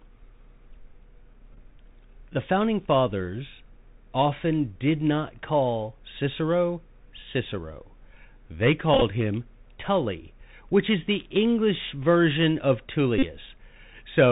the founding fathers often did not call Cicero Cicero. They called him Tully, which is the English version of Tullius. So